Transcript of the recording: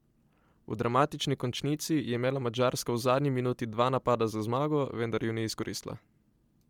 V dramatični končnici je imela Madžarska v zadnji minuti dva napada za zmago, vendar ju ni izkoristila.